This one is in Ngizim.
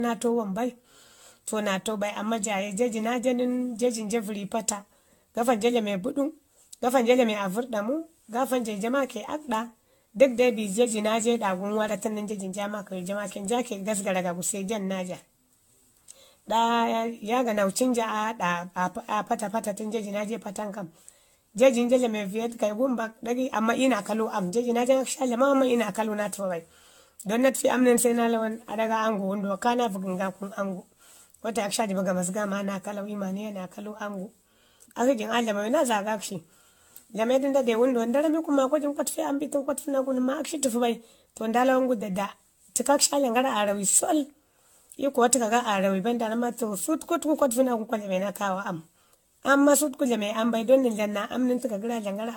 naa tau wam bai. To naa tau bai amman ja ya, ja ji naa ja nən, ja ji ja vəri pato, gaafan ja dlame buɗu, gaafan ja dlame arurrɗamu, gaafan ja yi ja maake akɗa, dək dai be ja ji naa ja ii ɗa gum waana tən nən ja jin ja maakayu ja ike gaggana ga gu se jan na ja ɗa yaaganaudin ja aa ɗa, aa pata pata tən jaji naa ja patan kam. Ja jin jo dlame viya ləka ii gumbak ɗagau amma iyu naa kalu am, ja ji na jan akshi a dlamau amman iyu naa kalau naa təfa bai, don na təfi am nən se naa lawan aɗa aa ngwa wənduwa ka naa vəgən ga ii kunu aam gu, wate akshi aa jiba gamau ga ma na kalau, iyu ma niyo naa kalu am gu. Akshi jinaaa dlaman naa zaagak shi. Xam du nda de wənduwan nən, nda nami kun ma kwa jin kwa təfe kumu am bi tən kwa təfu naa kun Mo akshi təfu bai, to nda lawan gu da da, təkak shi a a dlaman gara arami sol, iyu kuma təka ga aarami bai, nda ramau ma sutku ku kwa təfu naa kun kwa dlame na kaawa ii kunu am, amman dlame am bai don nən dlamu naa am nən təko gəri aa dlaman gara